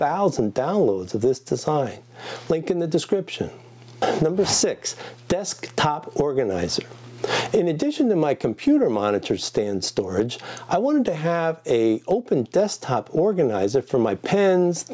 downloads of this design. Link in the description. Number six, desktop organizer. In addition to my computer monitor stand storage, I wanted to have a open desktop organizer for my pens,